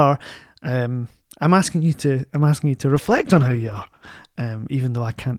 are, um, I'm asking you to I'm asking you to reflect on how you are, um, even though I can't